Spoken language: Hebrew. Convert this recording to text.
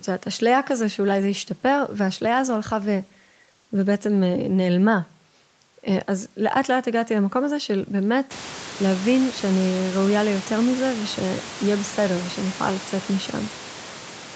את יודעת, אשליה כזה שאולי זה ישתפר, והאשליה הזו הלכה ו, ובעצם אה, נעלמה. אה, אז לאט לאט הגעתי למקום הזה של באמת להבין שאני ראויה ליותר מזה ושיהיה בסדר ושאני יכולה לצאת משם.